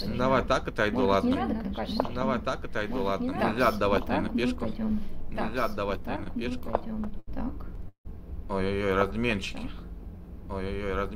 не знаю. Кажется, уже не надо качество. Ну, давай так отойду, может, ладно. Не надо, конечно, может и надо. Так, Нельзя так на пешку. Так. Ой-ой-ой, разменчики.